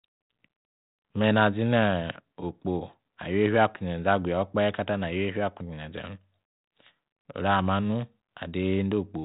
mme na zi ne okpo awu yefia aki zenze agu ya okpahe katar na wiefia aki nzenze meh. Oru amanu ade nyiedo okpo